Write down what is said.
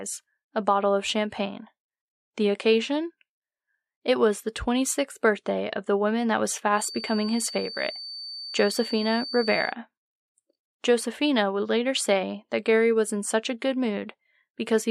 a bottle of champagne. The occasion? It was the 26th birthday of the woman that was fast becoming his favorite, Josefina Rivera. Josefina would later say that Gary was in such a good mood because he